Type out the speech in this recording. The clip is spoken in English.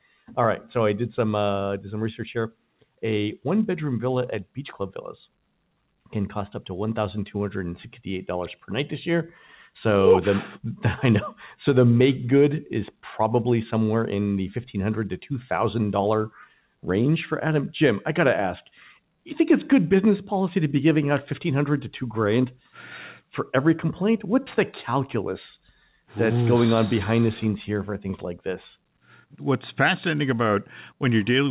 All right. So I did some, uh, did some research here a one bedroom villa at Beach Club Villas can cost up to one thousand two hundred and sixty eight dollars per night this year. So the, the, I know so the make good is probably somewhere in the fifteen hundred to two thousand dollar range for Adam. Jim, I gotta ask, you think it's good business policy to be giving out fifteen hundred to two grand for every complaint? What's the calculus that's going on behind the scenes here for things like this? what's fascinating about when you're dealing